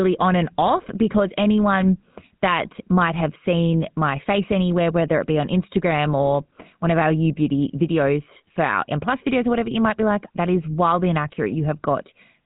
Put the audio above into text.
on and off because anyone that might have seen my face anywhere, whether it be on Instagram or one of our U Beauty videos for our M Plus videos or whatever, you might be like, that is wildly inaccurate. You have got